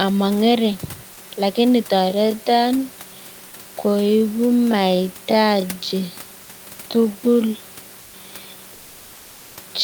amangere lakini tareton koibu maitaji tugul chebo